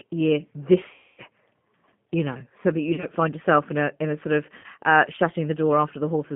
year this you know, so that you don't find yourself in a in a sort of uh, shutting the door after the horse has